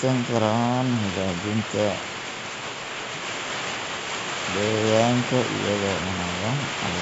karaan hagaajinta deegaanka iyagoo cunaya